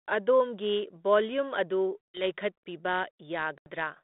ꯑꯗꯣꯝꯒꯤ ꯕꯣꯂ꯭ꯌꯨꯝ ꯑꯗꯨ ꯂꯩꯈꯠꯄꯤꯕ ꯌꯥꯒꯗ꯭ꯔꯥ?